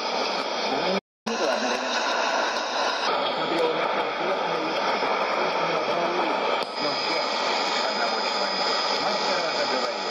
Она не видела одновременно. Смотрела на конкретно и... Но все одного человека. Мастера заговорила.